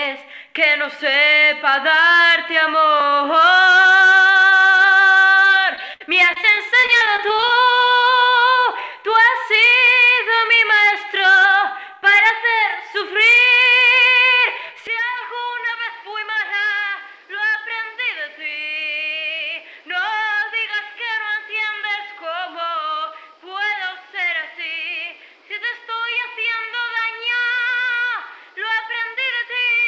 que no sepa darte amor. Me has enseñado tú, tú has sido mi maestro para hacer sufrir. Si alguna vez fui mala, lo aprendí de ti.